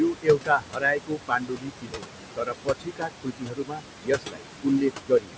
यो एउटा हराएको पाण्डुलिपि हो तर पछिका कृतिहरूमा यसलाई उल्लेख गरिएको